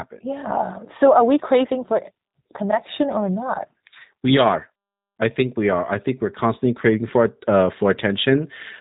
happened. Yeah. So are we craving for connection or not? We are. I think we are. I think we're constantly craving for uh, for attention,